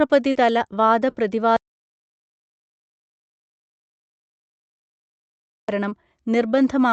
രാഷ്ട്രപതിതല വാദപ്രതിവാദത്തില്‍ ധനസമാഹരണം നിർബന്ധമാക്കുന്നത്